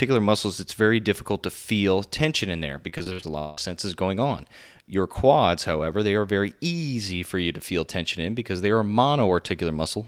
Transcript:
muscles, it's very difficult to feel tension in there because there's a lot of senses going on. Your quads, however, they are very easy for you to feel tension in because they are monoarticular muscle,